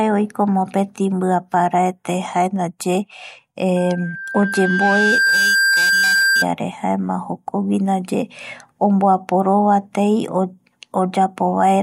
oiko mopeti mbiaparete jaendaye oyemboe oiko magiare jaema jokogui ndaye omboaporova tei oyapovaera